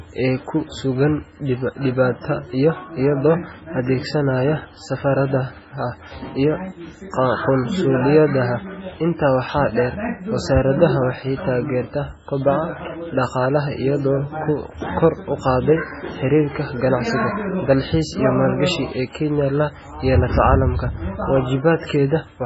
ee ku sugan dibedda iyadoo adeegsaneysa safaaradaha iyo qunsuliyadaha. Intaa waxaa dheer, wasaaraddu waxay taageertaa koboca dhaqaalaha iyadoo kor u qaadaysa xiriirka ganacsi, dalxiis iyo maalgashi ee Kenya la yeelato caalamka. Waajibaadkeeda